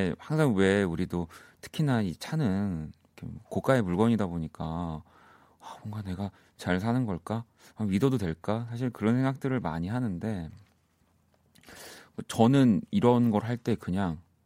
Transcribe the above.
항상 왜 우리도 특히나 이 차는 고가의 물건이다 보니까 아, 뭔가 내가 잘 사는 걸까? 아, 믿어도 될까? 사실 그런 생각들을 많이 하는데 저는 이런 걸 할 때 그냥